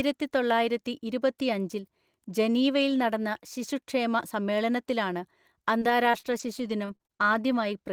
ആയിരത്തിതൊള്ളയിരത്തിഇരുപത്തിഅഞ്ചിൽ ജനീവയിൽ നടന്ന ശിശുക്ഷേമ സമ്മേളനത്തിലാണ് അന്താരാഷ്ട്ര ശിശുദിനം ആദ്യമായി